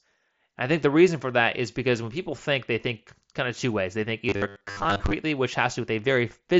I think the reason for that is because when people think, they think kind of two ways. They think either concretely, which has to do with a very physical